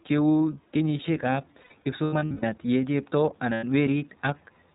cheuu kenyishek ab kipsomaniat, ye chepto anan werit ak